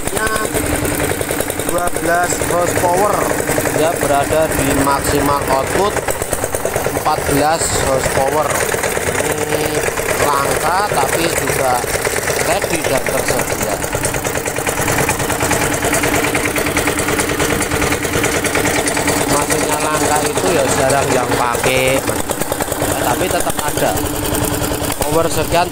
outputnya 12 horsepower dia berada di maksimal output 14 horsepower ini langka tapi juga ready dan tersedia maksudnya langka itu ya jarang yang pakai tapi tetap ada power sekian